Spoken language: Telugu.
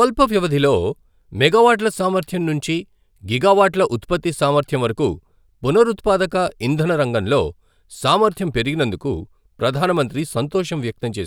స్వల్ప వ్యవధిలో మెగావాట్ల సామర్ద్యం నుంచి గిగావాట్ల ఉత్పత్తి సామర్ధ్యం వరకు పునరుత్పాదక ఇంధన రంగంలో సామర్ధ్యం పెరిగినందుకు ప్రధానమంత్రి సంతోషం వ్యక్తం